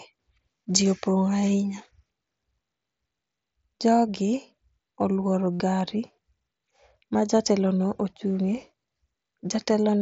ji opong'o ahinya. Jogi oluoro gari ma jatelono ochung'ie. Jatelono